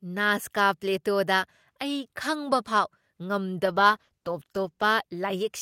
ꯅꯥꯖꯀꯥ ꯄ꯭ꯂꯦꯇꯣꯗ ꯑꯩ ꯈꯪꯕꯐꯥꯎ ꯉꯝꯗꯕ ꯇꯣꯞ ꯇꯣꯞꯄ ꯂꯥꯏꯌꯦꯛꯁꯤꯡ